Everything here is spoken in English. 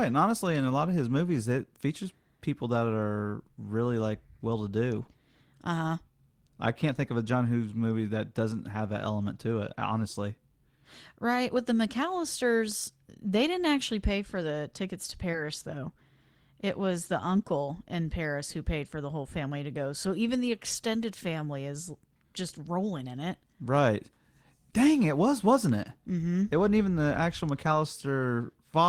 and honestly, in a lot of his movies, it features people that are really like well-to-do. Uh huh. I can't think of a John Hughes movie that doesn't have that element to it. Honestly. Right, with the McAllisters, they didn't actually pay for the tickets to Paris, though. It was the uncle in Paris who paid for the whole family to go. So even the extended family is just rolling in it. Right. Dang, it was, wasn't it? Mm-hmm. It wasn't even the actual McAllister